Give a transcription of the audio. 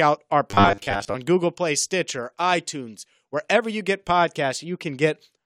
out our podcast on Google Play, Stitcher, iTunes, wherever you get podcasts. You can get